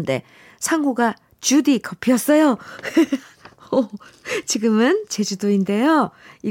상호가 주디 커피였어요. 어, 지금은 제주도인데요.